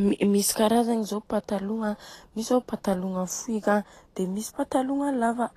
Misy karazagna zô patalogna an, misy zô patalogna foika dia misy patalogna lava,.